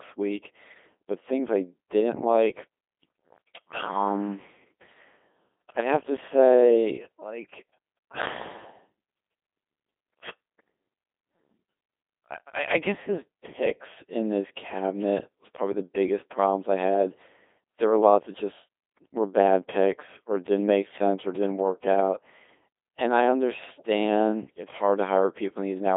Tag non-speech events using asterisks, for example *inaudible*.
week. But things I didn't like, um, I'd have to say, like, *sighs* I, I guess his picks in his cabinet was probably the biggest problems I had. There were lots of just were bad picks or didn't make sense or didn't work out. And I understand it's hard to hire people and he's an